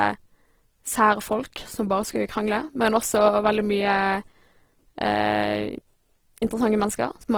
sære folk som bare skulle krangle, men også veldig mye interessante mennesker som